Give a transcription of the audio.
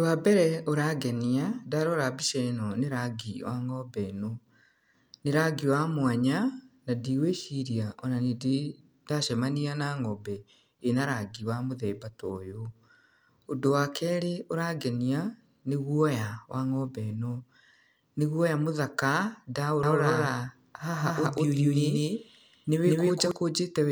wa mbere ũrangenia ndarora mbica ĩno nĩ rangi wa ng'ombe ĩno, nĩ rangi wa mwanya na ndigwĩciria nĩndĩ ndacemania na ng'ombe ĩna rangi wa mũthemba ta ũyũ, ũndũ wa kerĩ ũrangenia nĩ guoya wa ng'ombe ĩno, nĩ guoya mũthaka ndaũrora haha ũthiũ-inĩ nĩ wĩkũnjakũnjĩte